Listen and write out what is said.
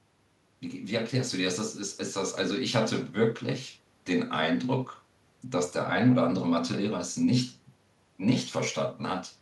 Wie, wie erklärst du dir das? Das ist, ist das, also ich hatte wirklich den Eindruck, dass der ein oder andere Mathelehrer es nicht, nicht verstanden hat,